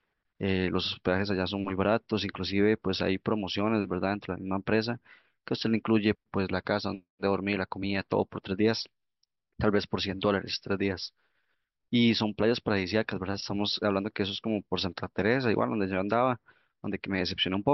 eh, los hospedajes allá son muy baratos, inclusive pues hay promociones, ¿verdad? Dentro de la misma empresa, que usted le incluye pues la casa donde dormir, la comida, todo por tres días, tal vez por 100 dólares, tres días. Y son playas paradisíacas, ¿verdad? Estamos hablando que eso es como por Santa Teresa, igual donde yo andaba, donde que me decepcionó un